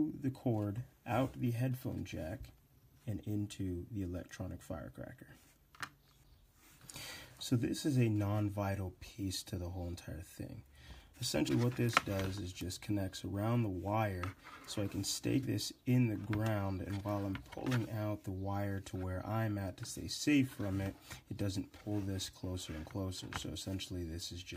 the cord, out the headphone jack, and into the electronic firecracker. So this is a non-vital piece to the whole entire thing. Essentially what this does is just connects around the wire so I can stake this in the ground and while I'm pulling out the wire to where I'm at to stay safe from it, it doesn't pull this closer and closer. So essentially this is